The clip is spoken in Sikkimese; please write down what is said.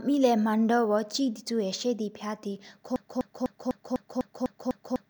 མེ་ལེ་ལེ་ཁོ་ཐང་མེ་ལེ་མེན་དགོ་བྱེད། དི་ཆུ་ཡེ་ས་དི་ཕ་ཏེ་གི་ཀོང་གི་ཀོང་དི་ཆུ་གི། ལི་ལོ་ལོ་ས་པོ་ཀེ་ཆུ་སལ་བཡ།